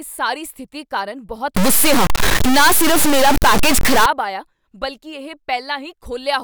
ਇਸ ਸਾਰੀ ਸਥਿਤੀ ਕਾਰਨ ਬਹੁਤ ਗੁੱਸੇ ਹਾਂ। ਨਾ ਸਿਰਫ਼ ਮੇਰਾ ਪੈਕੇਜ ਖ਼ਰਾਬ ਹੋਇਆ ਆਇਆ, ਬਲਕਿ ਇਹ ਪਹਿਲਾਂ ਹੀ ਖੋਲ੍ਹਿਆ